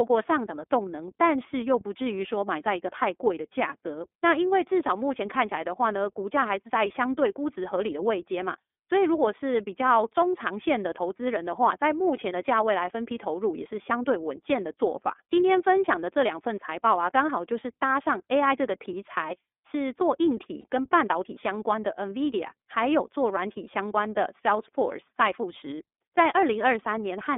过上涨的动能，但是又不至于说买在一个太贵的价格。那因为至少目前看起来的话呢，股价还是在相对估值合理的位阶嘛。所以如果是比较中长线的投资人的话，在目前的价位来分批投入也是相对稳健的做法。今天分享的这两份财报啊，刚好就是搭上 AI 这个题材，是做硬体跟半导体相关的 NVIDIA，还有做软体相关的 Salesforce 在富时。在二零二三年和